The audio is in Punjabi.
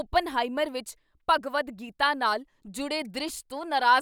'ਓਪਨਹਾਈਮਰ' ਵਿੱਚ ਭਗਵਦ ਗੀਤਾ ਨਾਲ ਜੁੜੇ ਦ੍ਰਿਸ਼ ਤੋਂ ਨਾਰਾਜ਼